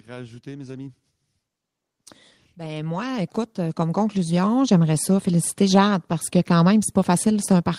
rajouter, mes amis? Ben moi, écoute, euh, comme conclusion, j'aimerais ça féliciter Jade parce que quand même, c'est pas facile. C'est un